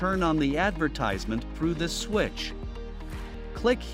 turn on the advertisement through this switch. Click